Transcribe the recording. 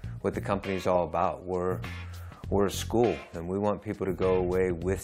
what the company is all about. We're, we're a school, and we want people to go away with